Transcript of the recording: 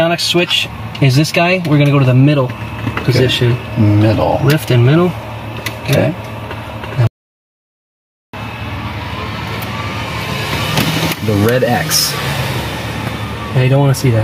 switch is this guy. We're going to go to the middle position. Okay. Middle. Lift and middle. Okay. okay. And The red X. I don't want to see